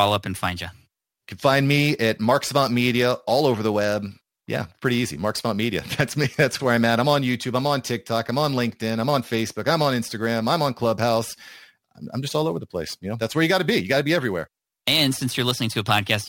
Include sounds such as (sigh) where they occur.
follow up and find you can find me at Mark Savant Media all over the web. Yeah, pretty easy. Mark Savant Media. (laughs) That's me. That's where I'm at. I'm on YouTube. I'm on TikTok. I'm on LinkedIn. I'm on Facebook. I'm on Instagram. I'm on Clubhouse. I'm just all over the place. You know, that's where you got to be. You got to be everywhere. And since you're listening to a podcast,